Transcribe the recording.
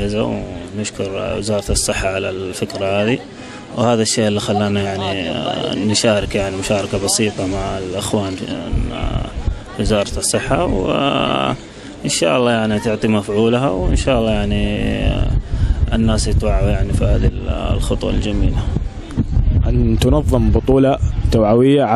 ونشكر وزاره الصحه على الفكره هذه وهذا الشيء اللي خلانا يعني نشارك يعني مشاركه بسيطه مع الاخوان وزاره الصحه وان شاء الله يعني تعطي مفعولها وان شاء الله يعني الناس يتوعوا يعني في هذه الخطوه الجميله. ان تنظم بطوله توعويه